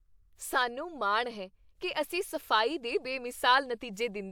ਸਾਨੂੰ ਮਾਣ ਹੈ ਕੀ ਅਸੀਂ ਸਫ਼ਾਈ ਦੇ ਬੇਮਿਸਾਲ ਨਤੀਜੇ